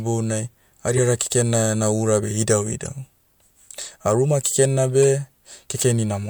ibounai, ariara keken na ena urabe idauidau. A ruma keken nabeh, kekeni namona.